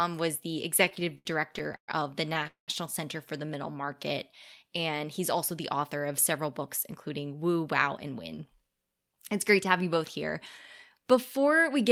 was the executive director of the National Center for the Middle Market, and he's also the author of several books, including Woo, Wow, and Win. It's great to have you both here. Before we get